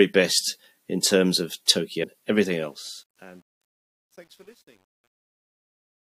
best in terms of Tokyo and everything else. And thanks for listening. be back again in two